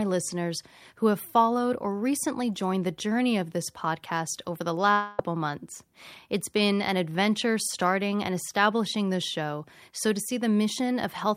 listeners who have followed or recently joined the journey of this podcast over the last couple months. It's been an adventure starting and establishing this show, so to see the mission of Healthier